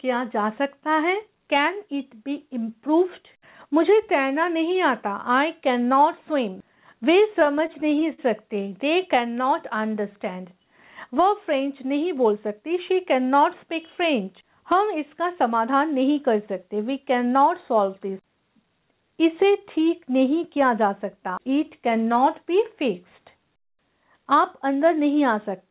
किया जा सकता है कैन इट बी इम्प्रूव्ड मुझे तैरना नहीं आता आई कैन नॉट स्विम वे समझ नहीं सकते दे कैन नॉट अंडरस्टैंड वह फ्रेंच नहीं बोल सकती she can not speak French हम इसका समाधान नहीं कर सकते we can not solve this इसे ठीक नहीं किया जा सकता it can not be fixed आप अंदर नहीं आ सकते